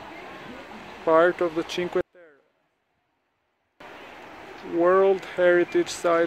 part of the Cinque Terre World Heritage Site